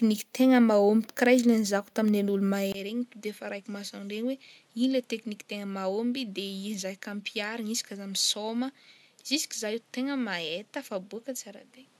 tekniky tegna mahomby karaha izy le nozahako tamin'ny an'ôlo mahay regny to de efa arahiko maso am'regny hoe ino le tekniky tegna mahomby de ihezaka ampiharina isaka zah misaoma juska zah io tegna mahay tafaboaka tsara be.